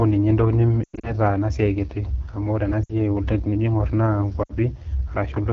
ninye naitaa ena siai kiti, amu ore ena siai tening'or naa inkwapi ashu